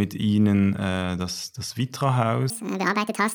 ihnen äh, das, das Vitra-Haus äh, bearbeitet hast.